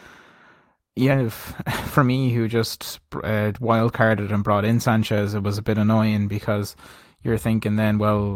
yeah, kind of. For me, who just uh, wildcarded and brought in Sanchez, it was a bit annoying because you're thinking then, well,